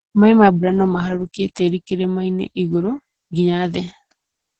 Maĩ ma mbura nomaharũrũkie tĩri kĩrĩmainĩ igũrũ nginya thĩ,